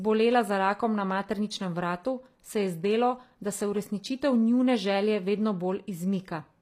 zbolela za rakom na materničnem vratu, se je zdelo, da se uresničitev njune želje vedno bolj izmika.